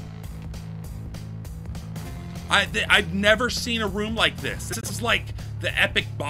I, I've never seen a room like this. This is like the epic